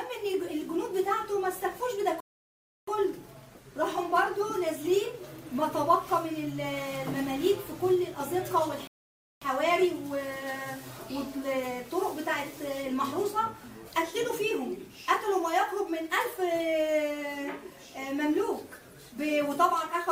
ان الجنود بتاعته ما استكفوش بده كله راحوا برضه نازلين ما تبقى من المماليك في كل الازقه والحواري والطرق بتاعه المحروسه قتلوا فيهم قتلوا ما يقرب من ألف آه، مملوك وطبعا